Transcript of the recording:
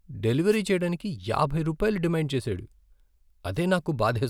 Delivery చేయడానికి యాభై రూపాయలు డిమాండ్ చేశాడు, అదే నాకు బాధేస్తుంది.